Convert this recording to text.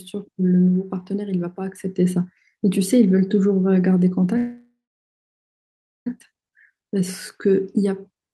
sûr que le nouveau partenaire, il va pas accepter ça. Et tu sais, ils veulent toujours euh, garder contact parce qu'il y a